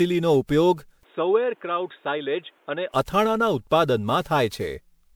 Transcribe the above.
ઉપયોગ સૌઍરક્રાઉટ સાઇલેજ અને અથાણાંના ઉત્પાદનમાં થાય છે.